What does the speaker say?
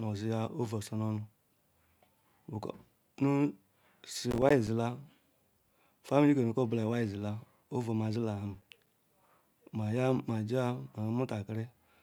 osuya ovuosu nu onu nu su ewia zilan, family konukobulum ewia ovuoma zilan maya majiwa maomutakiri